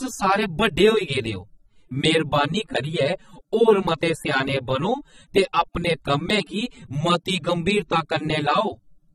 सारे बड्डे होई गेदे ओ! मेह्‌रबानी करियै होर मते स्याने बनो ते अपने कम्मै गी मती गंभीरता कन्नै लैओ।